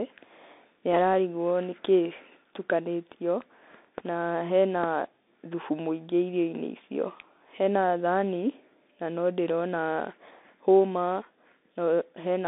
nĩ ararigwo nĩkíĩ itukanĩtio, na hena thubu mũingĩ irioinĩ icio, hena thani na no ndĩrona hũma, hena